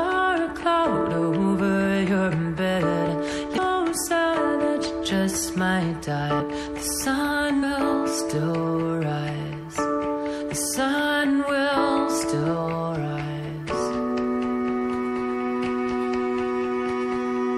dark cloud over your bed You're sad that you just might die But the sun will still rise The sun will still rise